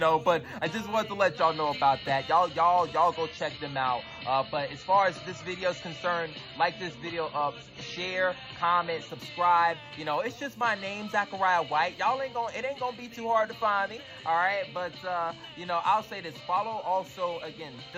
know, but I just wanted to let y'all know about that. Y'all, y'all, y'all go check them out. Uh, but as far as this video is concerned, like this video up, share, comment, subscribe. You know, it's just my name, Zachariah White. Y'all ain't gonna, it ain't gonna be too hard to find me. All right, but uh, you know, I'll say this: follow also again